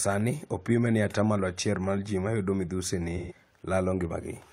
sani opime ni 1% mar ji mayudo midhusi ni lalo ngima gi.